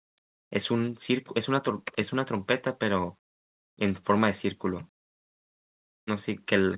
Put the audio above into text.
es un circo, es una, tor- es una trompeta, pero en forma de círculo. No sé, que, el-